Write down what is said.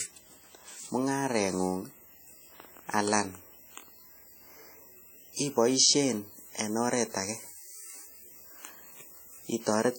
mung'arengung alaan iboishen en oreet akee itoreten